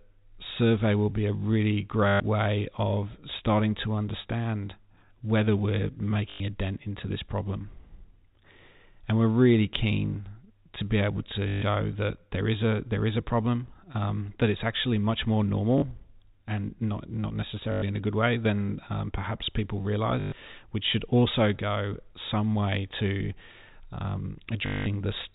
survey will be a really great way of starting to understand whether we're making a dent into this problem. And we're really keen to be able to show that there is a there is a problem, um, that it's actually much more normal and not not necessarily in a good way than um, perhaps people realize, which should also go some way to um, addressing the